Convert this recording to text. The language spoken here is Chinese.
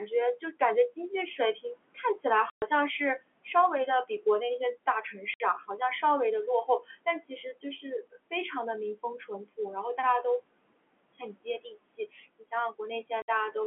觉就感觉经济水平看起来好像是稍微的比国内那些大城市啊，好像稍微的落后，但其实就是非常的民风淳朴，然后大家都。很接地气，你想想，国内现在大家都